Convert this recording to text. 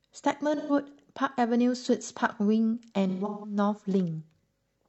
Stagmont Road Park Avenue Suites Park Wing and one North Link